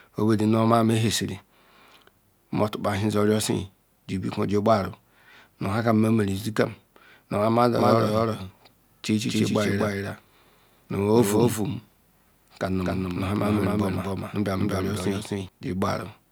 Ogbedi nu obu ma nmehezi rum nmotakpaeh zara sue biko jie gbara nu hakam nme rum ezikam nu nha ma laru oro chiechie gbayira nu ovum nkamnu nha memera buoma nblara bla agrosue jie gbaru